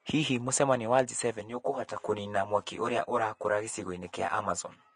Hihi mũcemanio wa G7 nĩ ũkũhota kũniina mwaki ũrĩa ũrakora gĩcigo-inĩ kĩa Amazon?